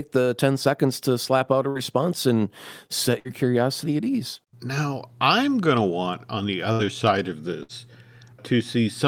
the ten seconds to slap out a response and set your curiosity at ease. Now I'm gonna want on the other side of this to see some